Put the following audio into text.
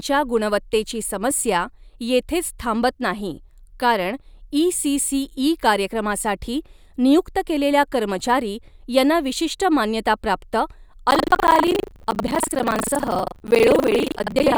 गुणवत्तेची समस्या येथेच थांबत नाही कारण ईसीसीई कार्यक्रमासाठी नियुक्त केलेल्या कर्मचारी यांना विशिष्ट मान्यताप्राप्त अल्पकालीन अभ्यासक्रमांसह वेळोवेळी अद्ययावत